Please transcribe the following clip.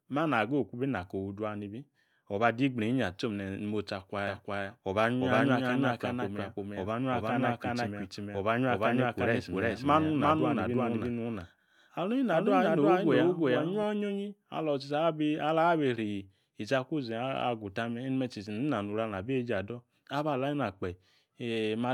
ma na geyi kung bina kofu dua nibi. O̱ba dugbru inyiyi atsom nimotsi akua ya O̱ba yua kali na achu akpo. meya o̱ba yua kali na achu isti ya o̱ba yua kali eeni iju irice meya. Ma nuna na dua nibi nung na inogogoya wa yua onyoyi alo tsitsi ala abi isri izakuzi agutame enime tsitsi ina noru ala niba eeje ado̱. Aba ala nema kpe̱ mada